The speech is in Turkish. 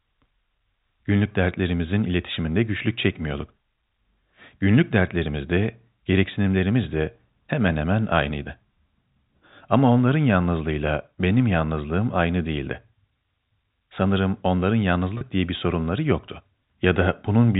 Günlük dertlerimizin iletişiminde güçlük çekmiyorduk. Günlük dertlerimizde, gereksinimlerimiz de hemen hemen aynıydı. Ama onların yalnızlığıyla benim yalnızlığım aynı değildi. Sanırım onların yalnızlık diye bir sorunları yoktu. Ya da bunun